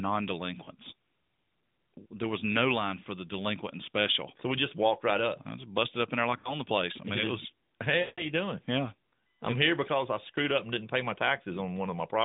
non delinquents. There was no line for the delinquent and special. So we just walked right up. I just busted up in there like own the place. I mean, it, it was. Hey, you doing? Yeah. I'm here because I screwed up and didn't pay my taxes on one of my